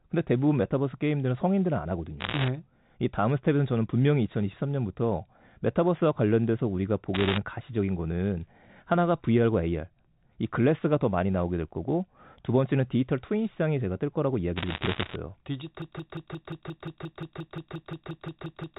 근데 대부분 메타버스 게임들은 성인들은 안 하거든요. 네. 이 다음 스텝에서는 저는 분명히 2023년부터 메타버스와 관련돼서 우리가 보게 되는 가시적인 거는 하나가 VR과 AR. 이 글래스가 더 많이 나오게 될 거고 두 번째는 디지털 트윈 시장이 제가 뜰 거라고 이야기를 좀 드렸었어요. 디지털